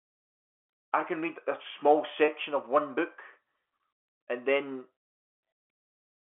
I can read a small section of one book and then